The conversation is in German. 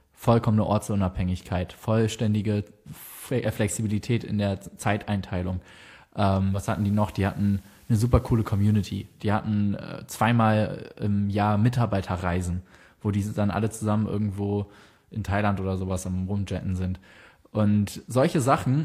vollkommene Ortsunabhängigkeit, vollständige äh, Flexibilität in der Zeiteinteilung. Ähm, was hatten die noch? Die hatten eine super coole Community. Die hatten äh, zweimal im Jahr Mitarbeiterreisen, wo die dann alle zusammen irgendwo in Thailand oder sowas am Rumjetten sind. Und solche Sachen